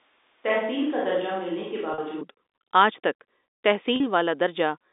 تحصیل کا درجہ ملنے کے باوجود آج تک تحصیل والا درجہ